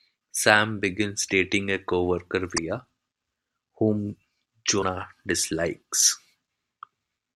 Sam begins dating a co-worker Victoria, whom Jonah dislikes.